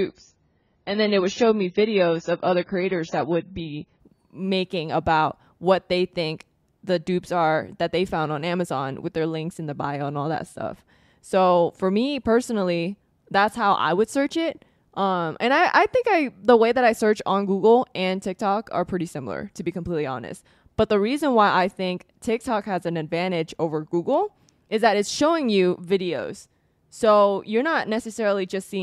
dupes, and then it would show me videos of other creators that would be making about what they think the dupes are that they found on Amazon with their links in the bio and all that stuff. So for me personally, that's how I would search it. Um, and I, I think I the way that I search on Google and TikTok are pretty similar, to be completely honest. But the reason why I think TikTok has an advantage over Google is that it's showing you videos. So you're not necessarily just seeing